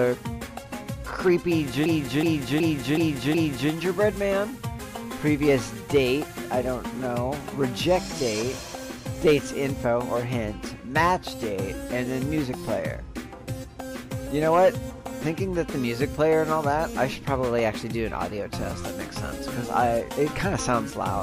creepy gingerbread man. Previous date, I don't know. Reject date dates info or hint, match date, and then music player. You know what? Thinking that the music player and all that, I should probably actually do an audio test. That makes sense because I it kind of sounds loud,